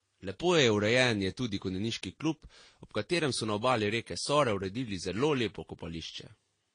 Lepo je urejen je tudi konjeniški klub, ob katerem so na obali reke Sore uredili zelo lepo kopališče.